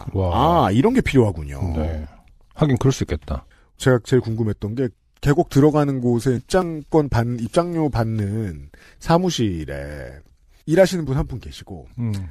와. 아 이런 게 필요하군요. 네. 하긴 그럴 수 있겠다. 제가 제일 궁금했던 게 계곡 들어가는 곳에 입장권 받 입장료 받는 사무실에 일하시는 분 한분 분 계시고 음.